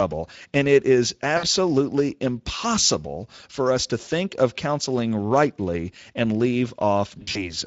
trouble. And it is absolutely impossible for us to think of counseling rightly and leave off Jesus.